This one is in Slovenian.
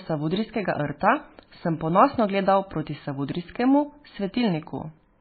Savudrijskega rta, sem ponosno gledal proti Savudrijskemu svetilniku.